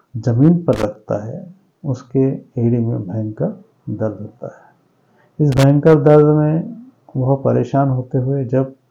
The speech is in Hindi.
जमीन पर रखता है उसके एड़ी में भयंकर दर्द होता है इस भयंकर दर्द में वह परेशान होते हुए जब